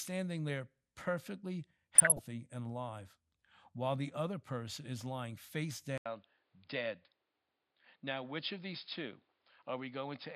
standing there perfectly healthy and alive, while the other person is lying face down, dead. Now, which of these two are we going to